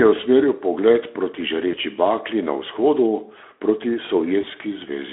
je usmeril pogled proti žareči baklji na vzhodu, proti Sovjetski zvezi!